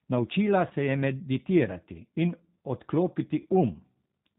Naučila se je meditirati in odklopiti um,